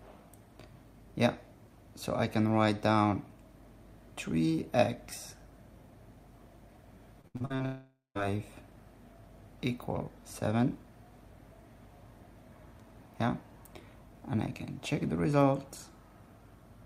Yeah, so I can write down 3x minus 5 equal 7 yeah and I can check the results